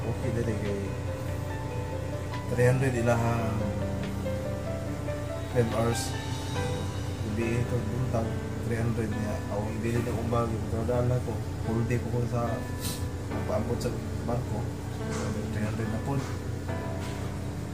okay na din 300 ilahang 12 hours ibiin ko buntag 300 niya ako ibili na kong bagay pagkadaan na ko full day ko sa paabot sa bangko 300 na full